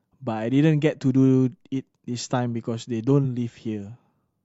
but I didn't get to do it this time because they don't live here